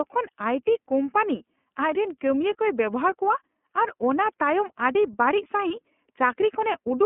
ᱡᱚᱠᱷᱚᱱ IT company ᱟᱡᱨᱮᱱ ᱠᱟᱹᱢᱤᱭᱟᱹ ᱠᱚᱭ ᱵᱮᱣᱦᱟᱨ ᱠᱚᱣᱟ ᱟᱨ ᱚᱱᱟᱛᱟᱭᱚᱢ ᱟᱹᱰᱤ ᱵᱟᱹᱲᱤᱡ ᱥᱟᱹᱦᱤᱡ ᱪᱟᱹᱠᱨᱤ ᱠᱷᱚᱱᱮ ᱩᱰᱩᱠ